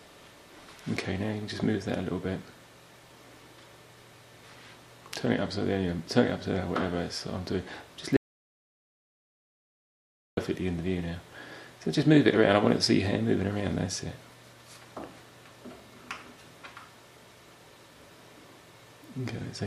Okay, now you can just move that a little bit. Turn it upside down, turn it upside down, whatever it's what I'm doing. Just perfectly in the view now. So just move it around, I want to see your hand moving around, that's it. Okay, that's